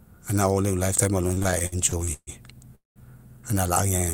Gaina ao lau e'u life time alogai la enjoy, gaina ala'agege.